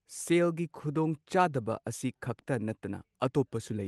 ꯁꯦꯜ ꯒꯤ ꯈꯨꯗꯣꯡ ꯆꯥꯗꯕ ꯑꯁꯤ ꯈꯛꯇ ꯅꯠꯇꯅ ꯑꯇꯣꯞꯄꯁꯨ